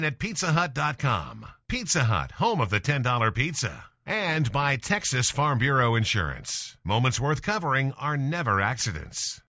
at pizzahut.com. Pizza Hut, home of the $10 pizza. And by Texas Farm Bureau Insurance. Moments worth covering are never accidents.